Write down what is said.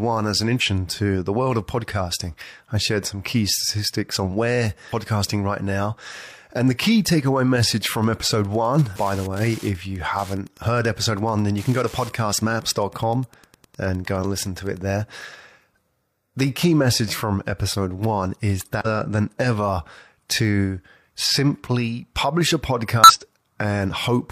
1 as an introduction to the world of podcasting. I shared some key statistics on where podcasting right now. And the key takeaway message from episode one, by the way, if you haven't heard episode one, then you can go to podcastmaps.com and go and listen to it there. The key message from episode one is that harder than ever to simply publish a podcast and hope